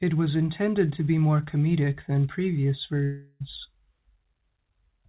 It was intended to be more comedic than previous versions.